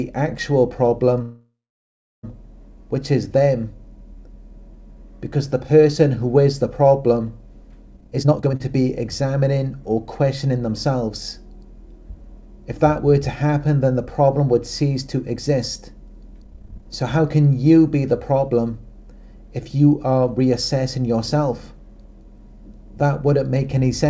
the actual problem, which is them because the person who is the problem is not going to be examining or questioning themselves. If that were to happen, then the problem would cease to exist. So, how can you be the problem if you are reassessing yourself? That wouldn't make any